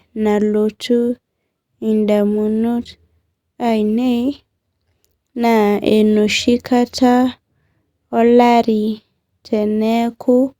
nalotu ndamunot ainei na enoshi kata olari teneaku